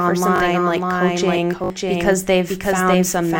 something online like coaching because they've found some